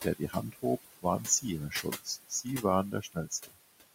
der die Hand hob, waren Sie, Herr Schulz, Sie waren der Schnellste.